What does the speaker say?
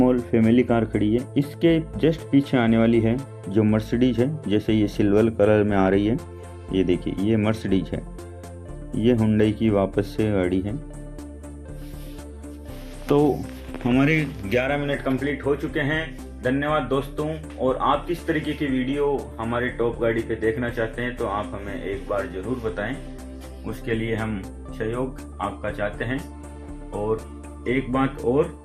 small family car खड़ी है इसके जस्ट पीछे आने वाली है जो मर्सिडीज है जैसे ये सिल्वर कलर में आ रही है ये देखिए ये मर्सिडीज है ये हुंडई की वापस से गाड़ी है तो हमारे 11 मिनट कंप्लीट हो चुके हैं धन्यवाद दोस्तों और आप किस तरीके की वीडियो हमारे टॉप गाड़ी पे देखना चाहते हैं तो आप हमें एक बार ज़रूर बताएं उसके लिए हम सहयोग आपका चाहते हैं और एक बात और